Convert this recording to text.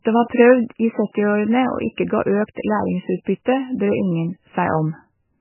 det var prøvd i 70-årene og ikke ga økt læringsutbytte, brød ingen seg om.